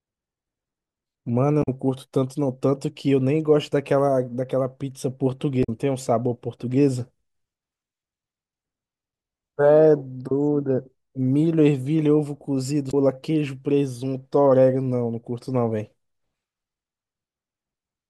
Mano, curto tanto, não. Tanto que eu nem gosto daquela, daquela pizza portuguesa. Não tem um sabor portuguesa? É dura. Milho, ervilha, ovo cozido, queijo, presunto, orégano. Não, não curto, não, velho.